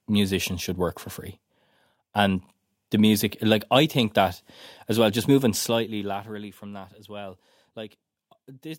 musicians should work for free. And the music, like, I think that as well, just moving slightly laterally from that as well, like, this,